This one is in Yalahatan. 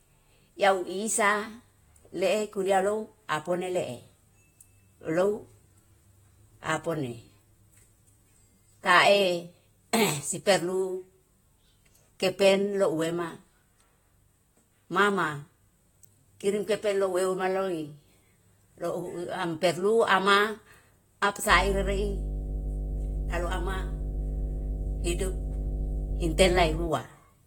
yau isa le'e kuria lou apone le'e lou apone tae si perlu kepen louwema mama kirim kepen louweu maloi lou iam perlu ama apsaira rei nalo ama hidup hintei lairua.